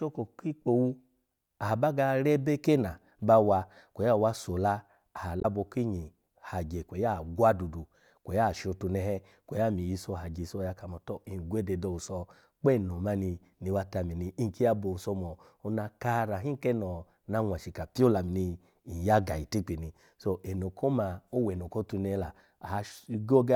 shoko ki ikpowu, aha baga rebe kena bawa kweyi awa sola kweyi aha labo kinyi hagye kweyi agwa dudu kweyi ashotunehe kweyi ami yiso hagye iso ya kamo to ngwede do owuso kpe eno mani ni wa tani ni, nki ya bo owuso mo ona kara hin keno na nwashika pyo olamu ni nyya ga itikpi ni. So, eno koma, owewo kotunehe la, aha se ghege